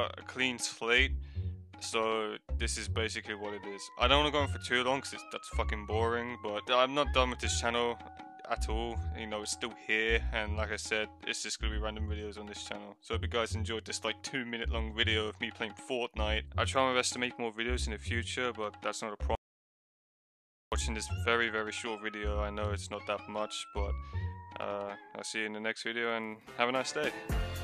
a clean slate, so this is basically what it is. I don't want to go on for too long because that's fucking boring, but I'm not done with this channel at all. You know, it's still here, and like I said, it's just gonna be random videos on this channel. So if you guys enjoyed this like two minute long video of me playing Fortnite. I try my best to make more videos in the future, but that's not a promise. watching this very, very short video. I know it's not that much, but uh, I'll see you in the next video, and have a nice day.